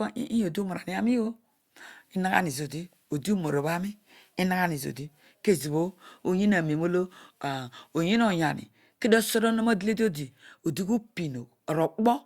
eeh odi uroara ni aro i oh enoghoami zodi oodi umorobho aroi inoghoani zodi kezobho onyi naroen olo ah onyi oyani kedio asorona roaduede odi odi kubi arokpo